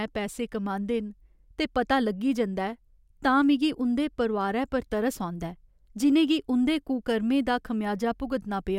पैसे कमांदे न ते पता लग्गी जंदा ऐ, तां मिगी उं'दे परोआरै पर तरस औंदा ऐ जि'नें गी उं'दे कुकर्में दा खमेयाजा भुगतना